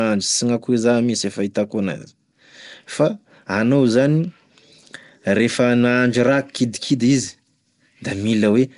mahandro sy gn'akoiza mihinsy e fahitako enazy fa ano zany rehefa nahandro raha kidikidy izy da mila hoe